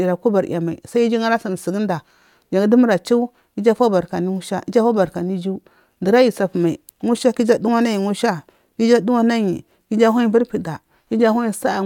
viri kubarya mai sai igugara sunsuguda jan dumur achu iju atobarka anu musha tobarka anu iju dunayi tsapumai musha ku iju adulanayi musha ku iju aduwa ki iju anayi iviri pida ijuwayi sha’a